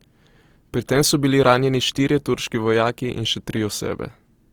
Pri tem so bili ranjeni štirje turški vojaki in še tri osebe.